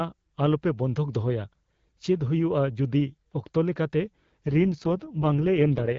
ᱟᱞᱚᱯᱮ ᱵᱟᱱᱫᱷᱚᱠ ᱫᱚᱦᱚᱭᱟ ᱾ ᱪᱮᱫ ᱦᱩᱭᱩᱜᱼᱟ ᱡᱩᱫᱤ ᱚᱠᱛᱚ ᱞᱮᱠᱟᱛᱮ ᱨᱤᱱ ᱥᱳᱫᱷ ᱵᱟᱝᱞᱮ ᱮᱢ ᱫᱟᱲᱮᱭᱟᱜᱼᱟ